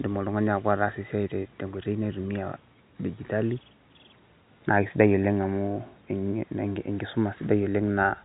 oltung`ani apuo ataasa esiai tenkoitoi naitumia digitali. Naa kisidai oleng amu enkisuma sidai oleng